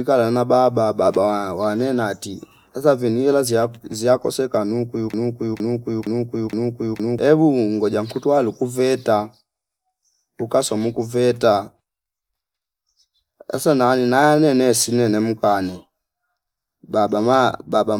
lana na bababa wa- wanena ti asa vinila ziak- ziakose kanu kuyuyu embu ngoja nkutwa lukuveta ukasamuku veta asa nani naane nane nesine nemkane baba ma- baba